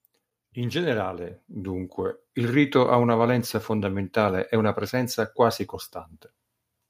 In generale, dunque, il rito ha una valenza fondamentale e una presenza quasi costante.